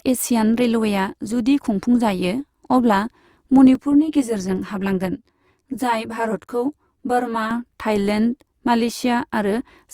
एशियान रेलवेआ, जुदि लुफुंजायो, अब्ला मणिपुरनि गेजेरजों हाब्लांगोन, जाय भारतखौ बर्मा, थाईलेन्ड, मालेशिया आरो